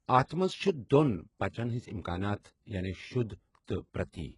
اَتھ منٛز چھِ دوٚن پچَن ہٕنٛز امکانات، یعنی شدھ تہٕ پرتی۔